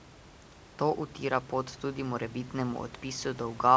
To utira pot tudi morebitnemu odpisu dolga